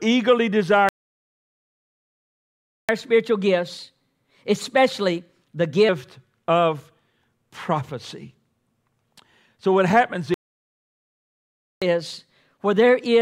eagerly desire spiritual gifts, especially the gift of prophecy. So, what happens is where there is